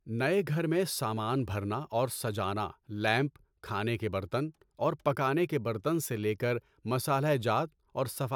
نئے گھر میں سامان بھرنا اور سجانا لیمپ، کھانے کے برتن، اور پکانے کے برتن سے لے کر مصالحہ جات اور صفائی